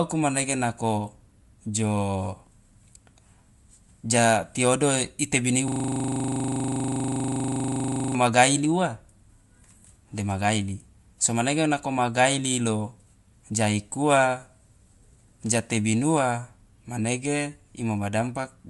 gauku manege nako jo ja tiodo itebini dema gailiuwa dema gaili so manege nako ma gaili lo ja aikuwa ja tebinuwa manege imama dampak